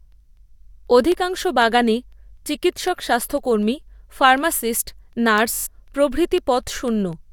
অধিকাংশ বাগানে চিকিৎসক স্বাস্থ্যকর্মী ফার্মাসিস্ট নার্স প্রভৃতি পদ শূন্য